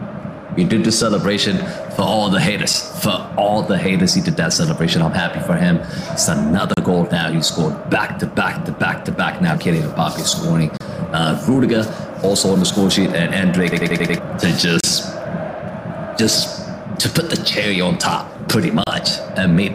He did the celebration for all the haters. For all the haters, he did that celebration. I'm happy for him. It's another goal now. He scored back to back to back to back. Now Kylian Mbappe scoring. Uh, Rudiger also on the score sheet, and Endrick to just just to put the cherry on top, pretty much, and made